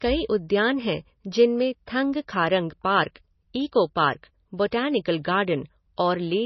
कई उद्यान हैं जिनमें Thangkharang park, eco park, botanical garden और